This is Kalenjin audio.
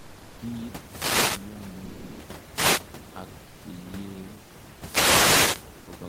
kiit neiomei ak cheiyee korak kobo